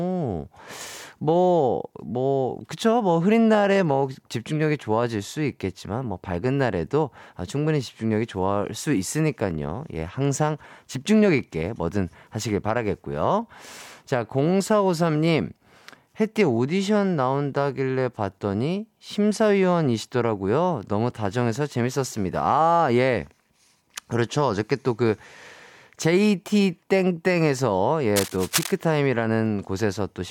오. 뭐, 뭐, 그쵸. 뭐, 흐린 날에 뭐, 집중력이 좋아질 수 있겠지만, 뭐, 밝은 날에도 아, 충분히 집중력이 좋아할 수 있으니까요. 예, 항상 집중력 있게 뭐든 하시길 바라겠고요. 자, 0453님. 햇띠 오디션 나온다길래 봤더니 심사위원이시더라고요. 너무 다정해서 재밌었습니다. 아, 예. 그렇죠. 어저께 또 그 JT 땡땡에서 예 또 피크타임이라는 곳에서 또